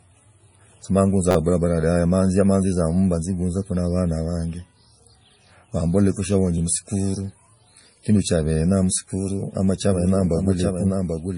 simala nguza khubarabara dabe emala, mala nzia nzo ammumba nzie guenzeku na obana abanje, bamboloko shiabobalwa kusikuli lakini chiabina musikulu ama chiabina mbaluliku;